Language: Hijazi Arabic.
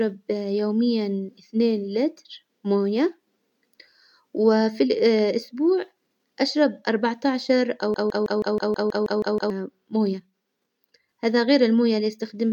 يوميا اثنين لتر موية، وفي الأسبوع أشرب أربعطعشر أو موية، هذا غير الموية اللي أستخدمها